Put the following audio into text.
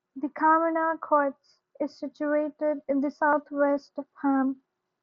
The Kamener Kreuz is situated in the southwest of Hamm.